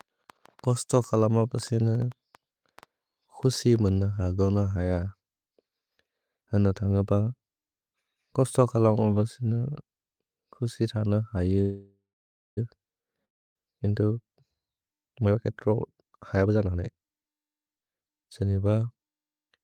कौस्त कलम बसेन खुसि मन हगौन हैअ। हन थन्ग ब कौस्त कलम बसेन खुसि थन हैअ। हिन्तु मएव केत्र हैअ बजन हने। छ्हनि ब